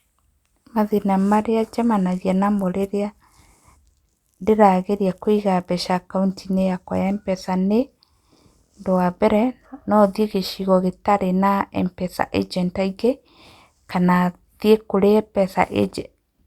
Mathĩna marĩa njemanagia namo rĩrĩa ndĩrageria kũiga mbeca akaũnti-inĩ yakwa ya M-pesa nĩ; ũndũ wa mbere, nothiĩ gĩcigo gĩtarĩ na M-pesa agent aingĩ, kana thiĩ kwĩ M-Pesa